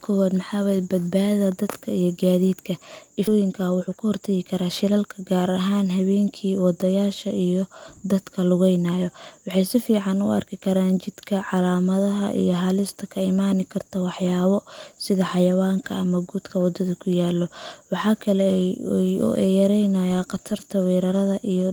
kobad maxa waye. Badbaadada Dadka iyo Gaadiidka waddooyinka wuxuu ka hortagaa shilalka, gaar ahaan habeenkii. Wadayaasha iyo dadka lugeynaya waxay si fiican u arki karaan jidka, calaamadaha, iyo halista ka iman karta waxyaabo sida xayawaanka ama godadka waddada ku yaal. Waxa kale oo uu yareeyaa khatarta weerarada iyo